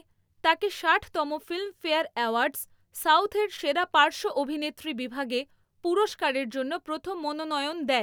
তাকে ষাটতম Filmfare awards সাউথের সেরা পার্শ্ব অভিনেত্রী বিভাগে পুরস্কারের জন্য প্রথম মনোনয়ন দেয়।